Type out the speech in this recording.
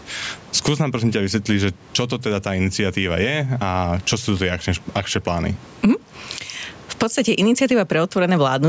Skús nám prosím ťa vysvetliť, že čo to teda tá iniciatíva je a čo sú tie akčné, plány. Mm-hmm. V podstate iniciatíva pre otvorené